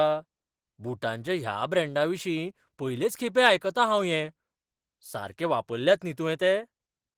बुटांच्या ह्या ब्रँडाविशीं पयलेच खेपे आयकतां हांव हें. सारके वापरल्यात न्ही तुवें ते?